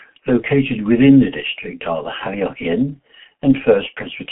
Located within the district are the Halliock Inn and First